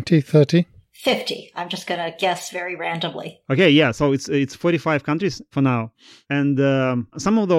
20, 30. 50. I'm just going to guess very randomly. Okay, yeah. So it's it's 45 countries for now. And um, some of